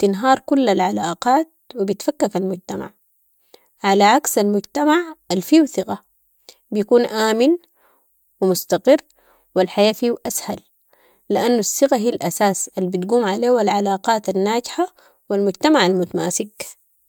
بتنهار كل العلاقات و بتفكك المجتمع، علي عكس المجتمع الفيهو ثقة، بيكون امن و مستقر و الحياة فيهو اسهل لانو الثقة هي الاساس البتقوم عليهو العلاقات الناجحة و المجتمع المتماسك.